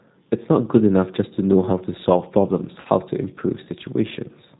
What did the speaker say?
it's not good enough just to know how to solve problems how to improves situations